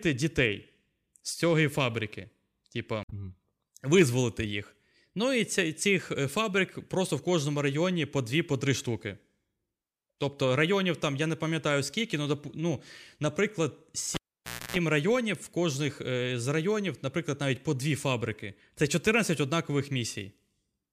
дітей з цієї фабрики, Типа, визволити їх. Ну і ці, цих е, фабрик просто в кожному районі по дві, по три штуки. Тобто районів там, я не пам'ятаю скільки, ну, ну наприклад, сім. Сім районів в кожних е, з районів, наприклад, навіть по дві фабрики. Це 14 однакових місій.